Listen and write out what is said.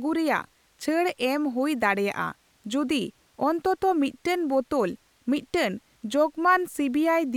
ᱨᱮᱭᱟᱜ ᱪᱷᱟᱹᱲ ᱮᱢ ᱦᱩᱭ ᱫᱟᱲᱮᱭᱟᱜᱼᱟ ᱡᱩᱫᱤ ᱚᱱᱛᱚᱛᱚ ᱢᱤᱫᱴᱟᱝ ᱵᱳᱛᱳᱞ ᱢᱤᱫᱴᱟᱝ ᱡᱚᱜᱢᱟᱱ ᱥᱤᱹᱵᱤᱹᱟᱭ